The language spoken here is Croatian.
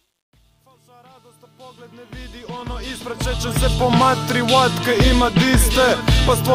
Falša radost, a pogled ne vidi ono ispred Šećem se po matri, ima diste pa